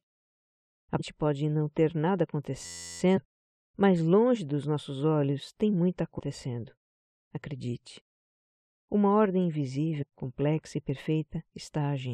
Aparentemente pode não ter nada acontecendo, mas longe dos nossos olhos tem muita coisa acontecendo. Acredite. Uma ordem invisível, complexa e perfeita está agindo.